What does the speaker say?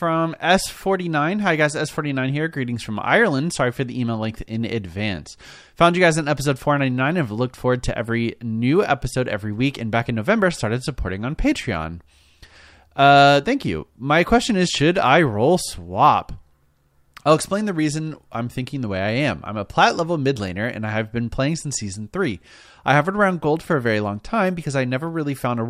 from S49. Hi, guys. S49 here. Greetings from Ireland. Sorry for the email length in advance. Found you guys in episode 499 and have looked forward to every new episode every week. And back in November, started supporting on Patreon. Uh, thank you. My question is should I roll swap? I'll explain the reason I'm thinking the way I am. I'm a plat level mid laner and I have been playing since season 3. I hovered around gold for a very long time because I never really found a